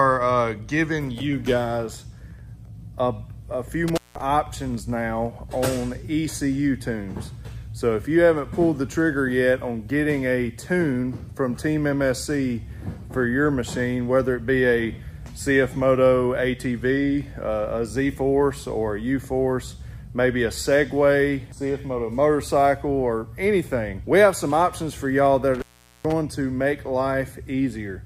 uh, giving you guys a, a few options now on ECU tunes. So if you haven't pulled the trigger yet on getting a tune from Team MSC for your machine, whether it be a CF Moto ATV, uh, a Z-Force or a U-Force, maybe a Segway, CF Moto motorcycle, or anything. We have some options for y'all that going to make life easier.